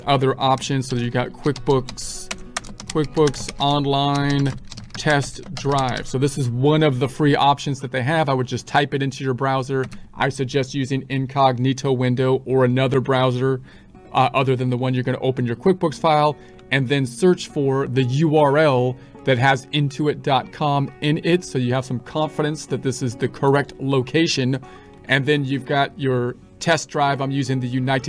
other option. So you got QuickBooks, QuickBooks Online test drive. So this is one of the free options that they have. I would just type it into your browser. I suggest using incognito window or another browser uh, other than the one you're going to open your QuickBooks file and then search for the URL that has intuit.com in it. So you have some confidence that this is the correct location. And then you've got your test drive. I'm using the United